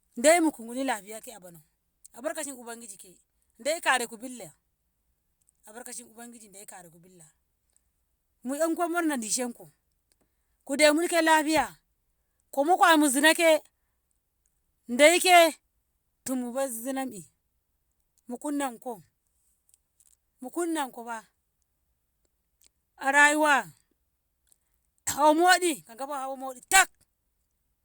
dai mukguni lafiyake a bono albakashi ubangiji ke'e dai kareku bille albarkashi ubangiji me'e gareku bille mu 'yanko murda dishenku ku demuni ke lafiya komoko amu zinake daike mukunnanko, mukunnoko fah. a rayuwa hawo mudi ga gaf hawo mudi tak,